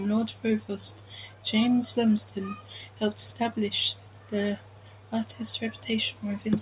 Lord Provost James Lumsden helped established the artist's reputation within